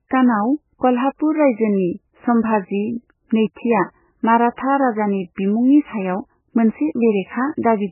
देक्कानआव क'ल्हापुर रायजोनि सम्भाजी नैथिया माराठा राजानि बिमुंनि सायाव मोनसे बेरेखा